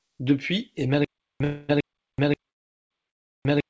Depuis, et malgré